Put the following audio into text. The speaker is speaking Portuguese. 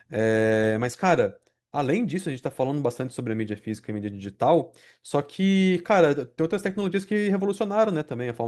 É, mas, cara, além disso, a gente tá falando bastante sobre a mídia física e a mídia digital, só que, cara, tem outras tecnologias que revolucionaram, né, também, a forma